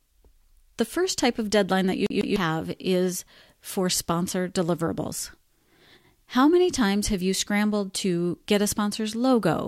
The first type of deadline that you have is for sponsor deliverables. How many times have you scrambled to get a sponsor's logo